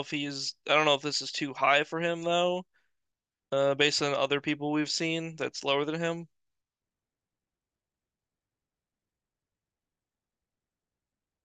if he's I don't know if this is too high for him though. Uh, based on other people we've seen, that's lower than him.